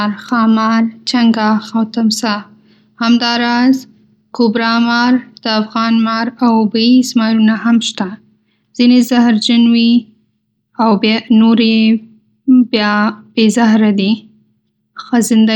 ښامار، چنګښ، او تمساح. همداراز، کبرا مار، افعان مار، او اوبه‌یز مارونه هم شته. ځینې زهرجن وي، نور بیا بې‌زهره دي. خزنده